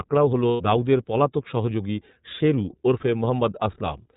পাকড়াও হল দাউদের পলাতক সহযোগী, শেরু ওরফে মহম্মদ আসলাম